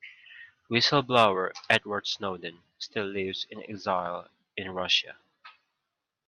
Whistle-blower Edward Snowden still lives in exile in Russia.